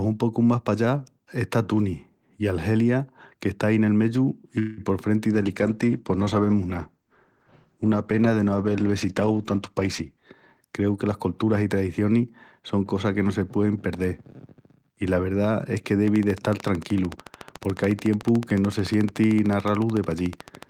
un pocu más pallá está Túnis i Argelia, qu'está ai nel meyu i por frenti d'Alicanti, pos no sabemus ná. Una pena de no avel vesitau tantus paísis. Creu que las colturas i tradicionis son cosas que no se puein perdel. I la verdá es que devi d'estal tranquilu porqu'ai tiempu que no se sienti ná ralu de pallí.